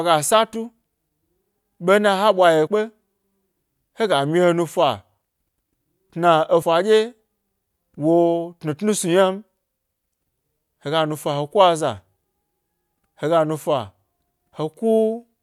ga satu ɓena ha ɓwa ye kpe, hega myi he nufa tna efa ɗye wo tnu tnu snu yna ni, heya nufa he ku aza, hega nufa he ku